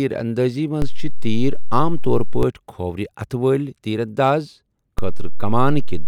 تیر اندٲزی منٛز چھِ تیر عام طور پٲٹھۍ کھوورِ اتھہٕ وٲلۍ تیر انداز خٲطرٕ کمان کہِ